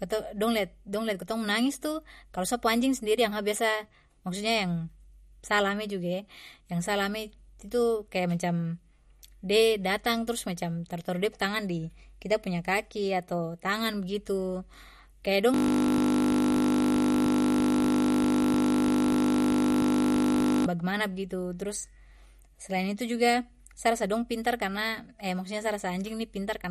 kitong dong lihat dong lihat kitong menangis tu kalo sa pu anjing sendiri yang ha biasa maksudnya yang sa alami juga eh yang sa alami itu kaya macam de datang trus macam taruh taruh de pu tangan di kita punya kaki ato tangan begitu kaya dong bagemana begitu trus selain itu juga sa rasa dong pintar karna eh maksudnya sa rasa anjing ni pintar